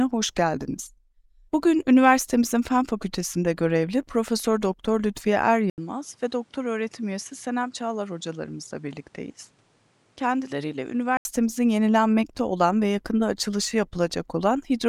hoş geldiniz. Bugün üniversitemizin Fen Fakültesinde görevli Profesör Doktor Lütfiye Er Yılmaz ve Doktor Öğretim Üyesi Senem Çağlar hocalarımızla birlikteyiz. Kendileriyle üniversitemizin yenilenmekte olan ve yakında açılışı yapılacak olan